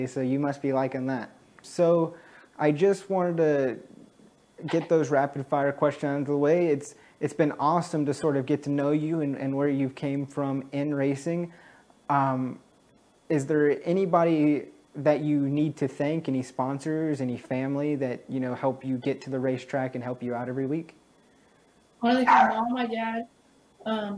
so you must be liking that. So, I just wanted to get those rapid fire questions out of the way. It's it's been awesome to sort of get to know you and, and where you came from in racing. Um, is there anybody that you need to thank? Any sponsors? Any family that you know help you get to the racetrack and help you out every week? I want to thank my mom, my dad, um,